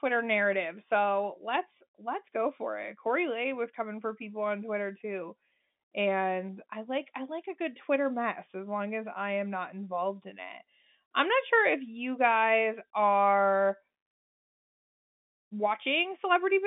Twitter narrative. So let's let's go for it. Corey Lay was coming for people on Twitter too and I like I like a good Twitter mess as long as I am not involved in it. I'm not sure if you guys are watching Celebrity